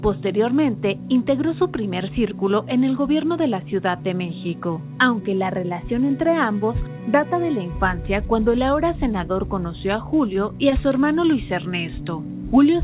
posteriormente integró su primer círculo en el gobierno de la Ciudad de México, aunque la relación entre ambos data de la infancia cuando el ahora senador conoció a Julio y a su hermano Luis Ernesto. Julio